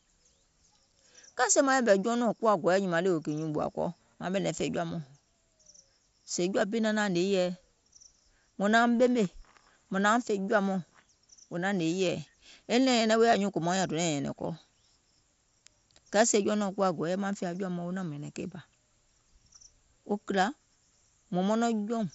kɛɛ sèè maŋ yɛ̀mɛ̀ jɔɔnɔ̀ɔŋ kuwa gɔ̀ɔ̀yɛ wò nyìmȧŋ ɗèwè kìì nyuùŋ gbòȧ kɔɔ mȧuŋ ɓɛ̀nɛ̀ŋ fè jɔ̀ȧ mɔɔ̀ŋ, sèè jɔ̀ȧ bi naŋ naȧŋ hnè yɛ̀ɛɛ mùŋ nauŋ ɓemè mùŋ nauŋ fè jɔ̀ȧ mɔɔ̀ŋ wò naŋ hnè yɛ̀ɛɛ, e nɛ̀ɛŋ nyɛnɛŋ wèè nyuùŋ kòmauŋ nyȧaŋ donȧìŋ nyɛ̀nɛ̀ŋ kɔɔ, kɛɛ sèè jɔunɔ̀ɔŋ kuwȧ gɔ̀ɔ̀yɛ mauŋ fè jɔ̀ȧ mɔɔ̀ŋ wo naȧum nyɛ̀nɛ̀ŋ keì bȧ, o kìlȧ mùŋ mɔnɔŋ jɔùŋ